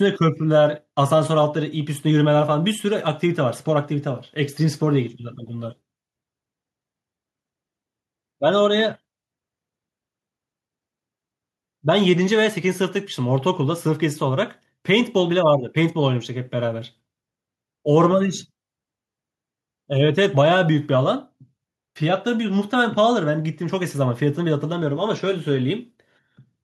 köprüler, asansör altları, ip üstüne yürümeler falan bir sürü aktivite var. Spor aktivite var. Ekstrem spor diye geçiyor zaten bunlar. Ben oraya Ben yedinci veya sekizinci sınıfta gitmiştim ortaokulda sınıf gezisi olarak. Paintball bile vardı. Paintball oynamıştık hep beraber. Orman iç. Evet evet bayağı büyük bir alan. Fiyatları bir, muhtemelen pahalıdır. Ben gittiğim çok eski zaman fiyatını bile hatırlamıyorum ama şöyle söyleyeyim.